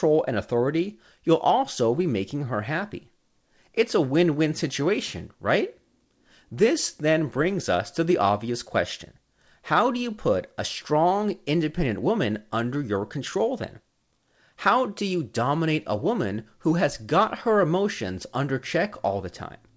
and authority, you'll also be making her happy. It's a win win situation, right? This then brings us to the obvious question how do you put a strong, independent woman under your control then? How do you dominate a woman who has got her emotions under check all the time?